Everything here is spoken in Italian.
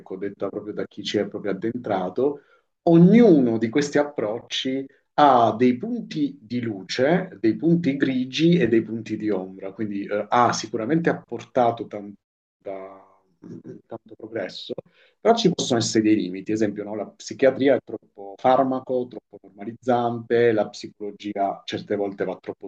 ecco, detta proprio da chi ci è proprio addentrato, ognuno di questi approcci ha dei punti di luce, dei punti grigi e dei punti di ombra, quindi eh, ha sicuramente apportato tan- da- tanto progresso però ci possono essere dei limiti, ad esempio, no, la psichiatria è troppo farmaco, troppo normalizzante, la psicologia certe volte va troppo